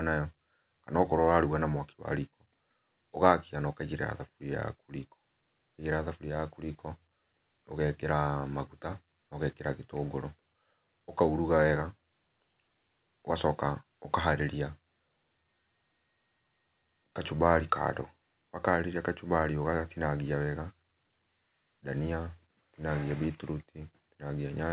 nayo kana okoro ũrarũga na mwakĩ wa riko ũgakĩa na ũkaigĩraĩra thabũria yakũ riko, ũgaekera magũta ũgaekera gĩtũngũrũ ũkaũrũga wega ũgacoka ũkaharĩrĩa kachũmbarĩ kando, wakaharĩrĩa kachũmbarĩ ũgagatinagia wega na dania na ngĩnya beetroot na ngĩnya